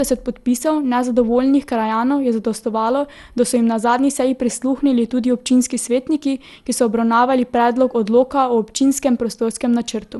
podpisov nezadovoljnih krajanov je zadostovalo, da so jim na zadnji seji prisluhnili tudi občinski svetniki, ki so obravnavali predlog odloka o občinskem prostorskem načrtu.